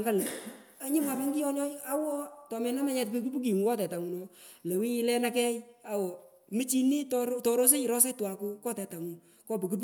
lo onyu mwaipa nguyon nyo awo tomemaanyinye pukinyu ngo tetangu lo wuyo yilena key awo muchini torosenyi rosanyi tukaku ngo tetangu ngo puki